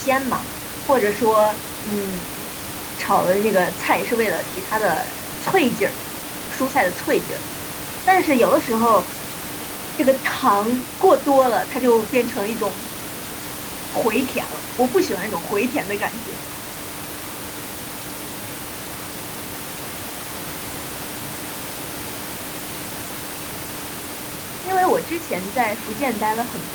鲜嘛，或者说，嗯，炒的那个菜是为了提它的脆劲儿，蔬菜的脆劲儿。但是有的时候，这个糖过多了，它就变成一种回甜了。我不喜欢那种回甜的感觉。因为我之前在福建待了很